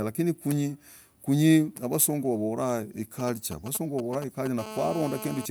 lakini kwinyii, kwinyii wasunguu wavolah, i culture, wasunguu, nikwalondah kinduu